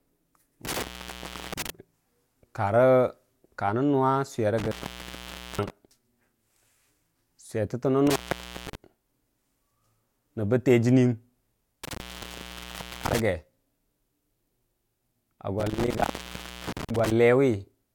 kanən nuwa swer dang a gwa